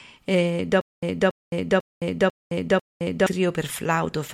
E dopo trio per flauto,